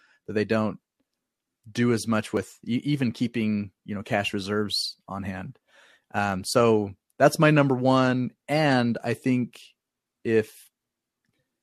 that they don't do as much with even keeping you know cash reserves on hand um, so that's my number one and i think if